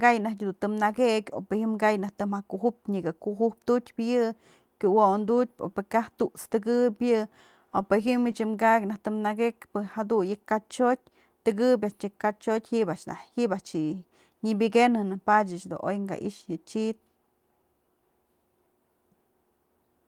mka'ay najk dun të nëkë'ëk o pëm ka'ay najk jedun të ja'a kujupë nyaka kujujtu'upë yë, kyuwondutypë o pë kaj tu'uts tëkëpë yë o pë ji'im mich mka'ak të nëkëkpë jaduyë kach jotyë, tëkëp a'ax yë kach jotyë ji'ibë a'ax yë nyëpëkënënë, padyë ëch dun oy kä i'ixë yë chid.